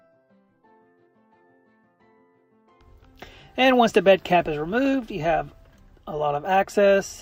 And once the bed cap is removed, you have a lot of access.